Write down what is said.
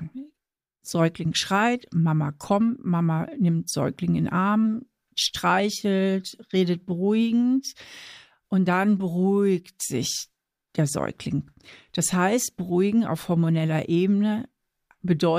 Säugling schreit, Mama kommt, Mama nimmt Säugling in den Arm, streichelt, redet beruhigend und dann beruhigt sich der Säugling. Das heißt, beruhigen auf hormoneller Ebene bedeutet